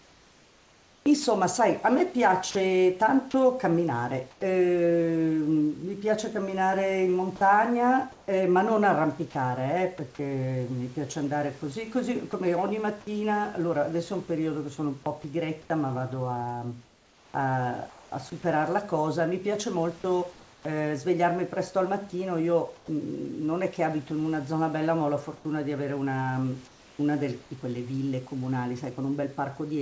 Insomma, sai, a me piace tanto camminare, ehm, mi piace camminare in montagna, eh, ma non arrampicare, eh, perché mi piace andare così, così come ogni mattina. Allora, adesso è un periodo che sono un po' pigretta, ma vado a, a, a superare la cosa. Mi piace molto, eh, svegliarmi presto al mattino. Io, mh, non è che abito in una zona bella, ma ho la fortuna di avere una, una del- di quelle ville comunali, sai, con un bel parco